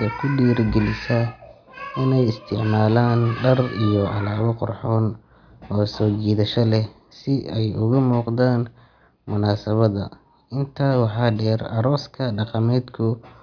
ku dhiirrigelisa inay isticmaalaan dhar iyo alaabo qurxoon oo soo jiidasho leh si ay uga muuqdaan munaasabadda. Intaa waxaa dheer, arooska daqamedku